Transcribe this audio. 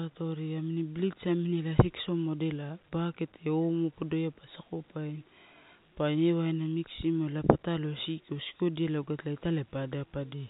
aloatoria amini blits amini elai sikso modela bakese omo podoi, pa sakopaina, pa ewaina mixsimua elae patalo sito, sikodiala ogatala itaiai pa adapadia.